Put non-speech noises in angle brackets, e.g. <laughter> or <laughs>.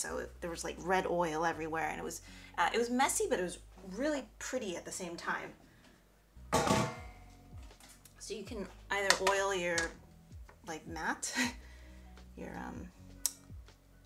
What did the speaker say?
So it, there was like red oil everywhere, and it was uh, it was messy, but it was really pretty at the same time. So you can either oil your like mat, <laughs> your um,